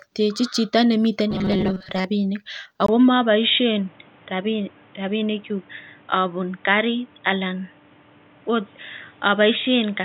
chito nemitei oleloo rapinik ako maboishe rapinikchu apun karit. Alan akot aboishe